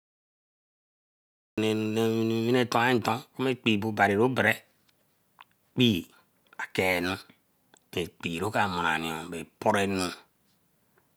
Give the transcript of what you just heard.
owi ra toan nton kori ekpee kpee akenu, ke kpee rake monaru bae poora anu,